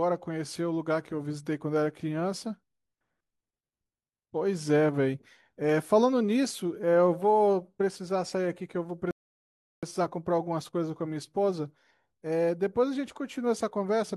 agora conhecer o lugar que eu visitei quando era criança. Pois é, velho. É, falando nisso, é, eu vou precisar sair aqui que eu vou precisar comprar algumas coisas com a minha esposa. É, depois a gente continua essa conversa,